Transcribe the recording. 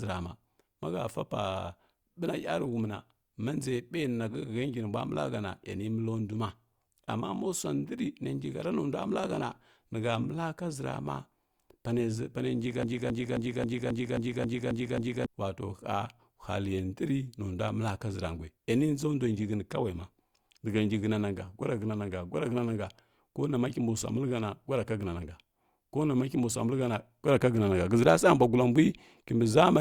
zurama mahəfa ɓa ɓino yaruhumina ma nʒe bai nahəhəhngi nimbua məla həana ani məlanduma amama ma sua ndri nangihəra nondua məla həna nihə məlaka ʒurama pane ngi həra wato hə haliya ndrinu ndua məla zuragai ani nʒa ndua nguhəni kawaima nihə ngi hənanga gui hənangu guara hənananga konama kimbisua məlihə na suara ka lənananga, konama kimbusus məl həna guara ka hənananga, ghəʒi rasa mbuagu lambui kimbi zamaniyana